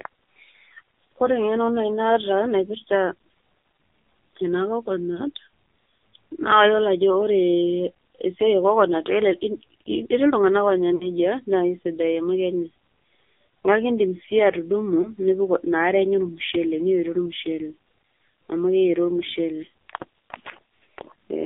Ore engeno naaji naata naipirta ena coconut naaa kayiolo ajo ore esiai ecoconut eti iltungana onya neijia na keisidai amu kenyaa kake indim sii atudumu nipik ina are enye olmushele niyierie olmushele amu keyieru olmushele.